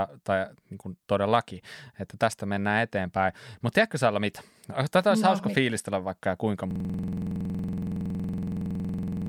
tai niin kuin todellakin, että tästä mennään eteenpäin. Mutta tiedätkö Salla mitä? Äh, tätä olisi no, hauska mit. fiilistellä vaikka ja kuinka,